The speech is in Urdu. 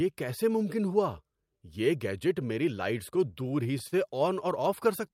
یہ کیسے ممکن ہوا! یہ گیجٹ میری لائٹس کو دور ہی سے آن اور آف کر